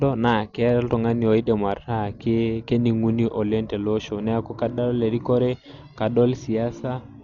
naa keoltungani oidim ataa keninguni oleng' teleosho. Neeku kadoolta erikore, kadol siasa,